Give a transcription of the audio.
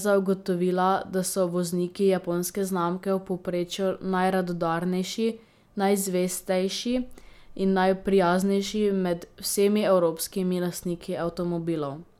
ugotovila, da so vozniki japonske znamke v povprečju najradodarnejši, najzvestejši in najprijaznejši med vsemi evropskimi lastniki avtomobilov.